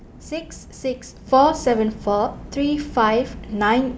six six four seven four three five nine